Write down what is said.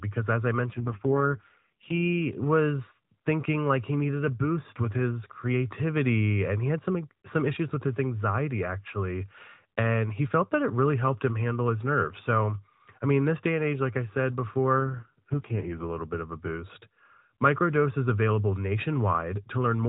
because, as I mentioned before, he was thinking like he needed a boost with his creativity and he had some some issues with his anxiety actually and he felt that it really helped him handle his nerves so i mean this day and age like i said before who can't use a little bit of a boost Microdose is available nationwide. To learn more